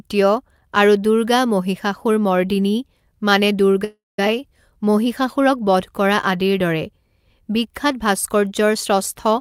দ্বিতীয় আৰু দুৰ্গা মহিষাসুৰমৰ্দিনী মানে দুৰ্গাই মহিষাসুৰক বধ কৰা আদিৰ দৰে বিখ্যাত ভাস্কৰ্য্যৰ শ্ৰষ্ঠ